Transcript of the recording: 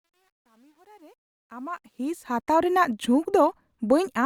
ᱨᱮᱭᱟᱜ ᱠᱟᱹᱢᱤ ᱦᱚᱨᱟ ᱨᱮ ᱟᱢᱟᱜ ᱦᱤᱸᱥ ᱦᱟᱛᱟᱣ ᱨᱮᱱᱟᱜ ᱡᱷᱩᱠ ᱫᱚ ᱵᱟᱹᱧ